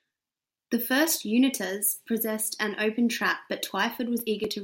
The first Unitas possessed an open trap but Twyford was eager to